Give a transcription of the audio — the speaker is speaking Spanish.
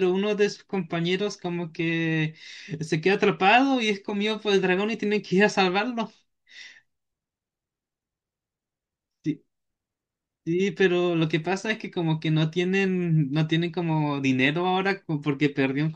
pero uno de sus compañeros como que se queda atrapado y es comido por el dragón y tienen que ir a salvarlo. Sí. Sí, pero lo que pasa es que como que no tienen, no tienen como dinero ahora co- porque perdieron